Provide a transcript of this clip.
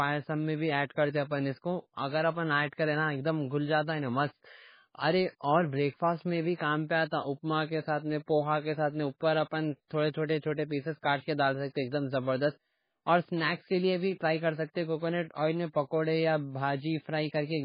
پایسم میں بھی ایڈ کرتے ہیں۔ اگر اپن ایڈ کرے نا، اگدم گھل جاتا ہے۔ اور بریک فاسٹ میں بھی کام پہ آتا ہے، اُپما کے ساتھ میں، پوہا کے ساتھ میں، اوپر اپن تھوڑے چھوٹے چھوٹے پِیسز کٹ کے ڈال سکتے ہیں، اگدم زبردست۔ اور سنیکس کے لیے بھی ٹرائی کر سکتے ہیں۔ کوکنٹ آئل میں پکوڑے یا بھاجی فرائی کر کے